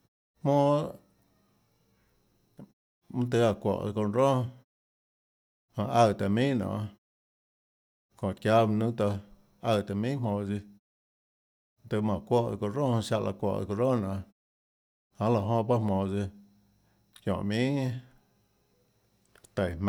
jmonàon mønâ tøhê aã çuóhå çounã ronà janê aøè taã minhà nionê çónhã çiáâ minuto aøè taã minhà jmonå tsøã tøhê manã çuóhã çounã ronà ziáhã laã çuóhã ronà nionê janê laã jonã pahâ jmonå tsøã çiónhå minhà taíå